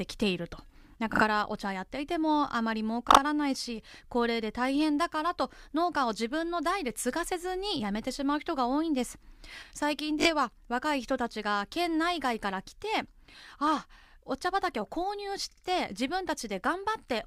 きていると。だからお茶やっていてもあまり儲からないし高齢で大変だからと農家を自分の代で継がせずに辞めてしまう人が多いんです最近では若い人たちが県内外から来てああお茶畑を購入して自分たちで頑張って